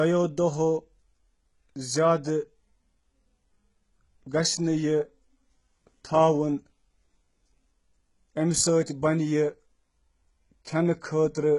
پٲٹھۍ ذخیرٕ